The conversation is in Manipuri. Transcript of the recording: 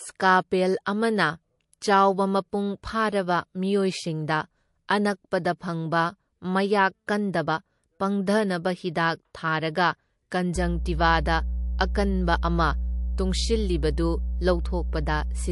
ꯁ꯭ꯀꯥꯄꯦꯜ ꯑꯃꯅ ꯆꯥꯎꯕ ꯃꯄꯨꯡ ꯐꯥꯔꯕ ꯃꯤꯑꯣꯢꯁꯤꯡꯗ ꯑꯅꯛꯄꯗ ꯐꯪꯕ ꯃꯌꯥꯛ ꯀꯟꯗꯕ ꯄꯪꯙꯅꯕ ꯍꯤꯗꯥꯛ ꯊꯥꯔꯒ ꯀꯟꯖꯪꯛꯇꯤꯚꯥꯗ ꯑꯀꯟꯕ ꯑꯃ ꯇꯨꯡꯁꯤꯜꯂꯤꯕꯗꯨ ꯂꯧꯊꯣꯛꯄꯗ